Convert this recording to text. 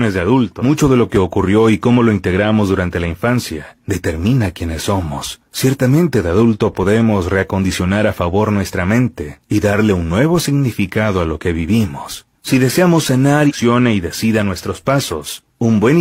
de adulto. Mucho de lo que ocurrió y cómo lo integramos durante la infancia determina quiénes somos. Ciertamente de adulto podemos reacondicionar a favor nuestra mente y darle un nuevo significado a lo que vivimos. Si deseamos sanar reaccione y decida nuestros pasos, un buen